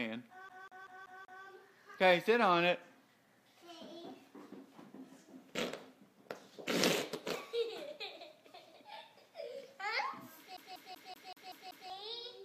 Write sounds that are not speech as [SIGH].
saying. Okay, sit on it. [LAUGHS] see.